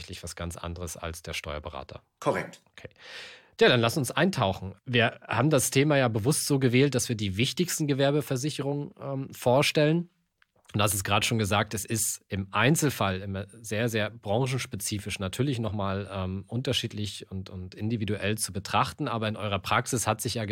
was ganz anderes als der Steuerberater. Korrekt. Okay. Ja, dann lass uns eintauchen. Wir haben das Thema ja bewusst so gewählt, dass wir die wichtigsten Gewerbeversicherungen ähm, vorstellen und das ist gerade schon gesagt, es ist im Einzelfall immer sehr, sehr branchenspezifisch natürlich nochmal ähm, unterschiedlich und, und individuell zu betrachten. Aber in eurer Praxis hat sich ja